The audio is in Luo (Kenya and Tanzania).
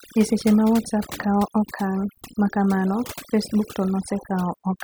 Eseche ma whatsapp kao okang` makamano, facebook to nosekao